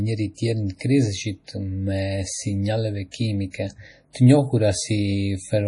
njëri-tjetrin kryesisht me sinjaleve kimike, të njohura si